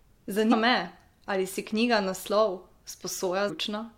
Zanima me, ali si knjiga naslov sposoja naključno?